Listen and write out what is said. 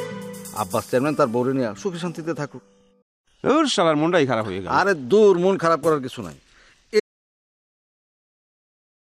Abbas chairman তার বউরে নিয়ে সুখে শান্তিতে থাকুক ওর মনটাই খারাপ হয়ে গেল আরে দূর মন খারাপ করার কিছু নাই